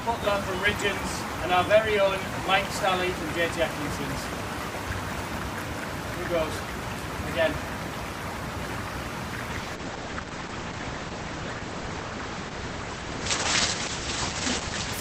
Butler from Ridgeons, and our very own Mike Stalley from JT Atkinson's. Here goes? Again.